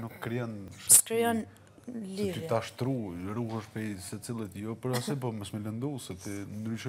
nuk kryen... S'kryen lirë. Se ti t'ashtru, rrugë është pej se cilët jo, për ase po më s'me lëndu, se ti ndryshe